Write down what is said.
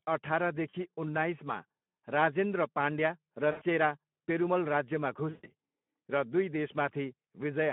अठारदेखि उन्नाइसमा राजेन्द्र पाण्ड्या र चेरा पेरुमल राज्यमा घुसे र दुई देशमाथि विजय